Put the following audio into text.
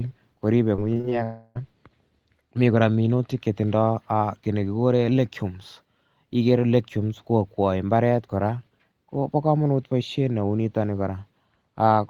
ko ripe ng'ung'unyek Mi kora minutik che tindai ki ne kikure legumes ikere legumes ko akwai mbaret kora. Ko pa kamanut poishet ne u nitani kora.